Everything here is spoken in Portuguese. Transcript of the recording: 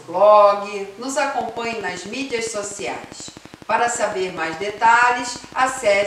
blog, nos acompanhe nas mídias sociais. Para saber mais detalhes, acesse